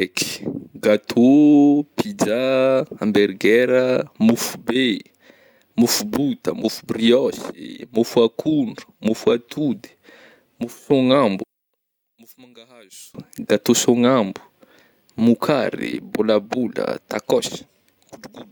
haiky gatô, pijà, ambergera, mofo be, mofo bota, mofo brioche, mofo akondro, mofo atody, mofo sôgnambo, mofo mangahazo, gatô sôgnambo, mokary, bolabola, tacos, godrogodro.